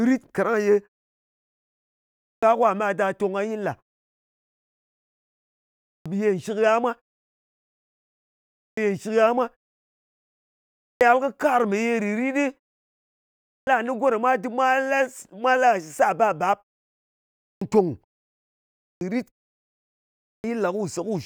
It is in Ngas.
Rit kaɗang ye fa ka ma da tong ka yɨl ɗa, ye nshɨk gha mwa, ye nshɨk gha mwa, yal kɨ kar mè yè rìrit ɗɨ, la ni go ɗa mwa dɨm mwa la, mwa la ghà shɨ sar babap, tong rìrit yɨl ɗa, kù sè kù